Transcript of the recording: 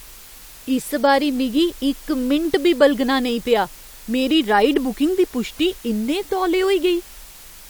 इस बारी मिगी इक मिंट बी बलगना नेईं पेआ। मेरी राइड बुकिंग दी पुश्टी इन्ने तौले होई गेई!